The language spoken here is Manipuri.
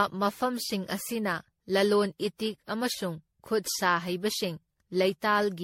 ꯃꯐꯝꯁꯤꯡ ꯑꯁꯤꯅ ꯂꯂꯣꯟ ꯏꯇꯤꯛ ꯑꯃꯁꯨꯡ ꯈꯨꯠꯁꯥ ꯍꯩꯕꯁꯤꯡ ꯂꯩꯇꯥꯜꯒꯤ